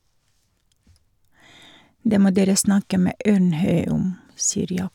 Det må dere snakke med Ørnhøi om, sier